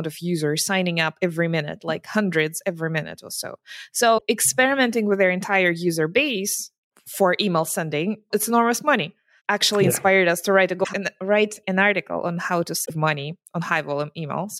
of users signing up every minute, like hundreds every minute or so. So experimenting with their entire user base for email sending, it's enormous money actually yeah. inspired us to write a and write an article on how to save money on high volume email.